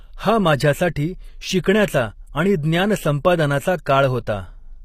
हा माझ्यासाठी शिकण्याचा आणि ज्ञान संपादनाचा काळ होता.